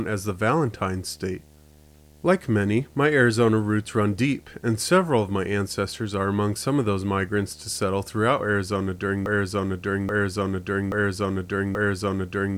as the Valentine State. Like many, my Arizona roots run deep, and several of my ancestors are among some of those migrants to settle throughout Arizona during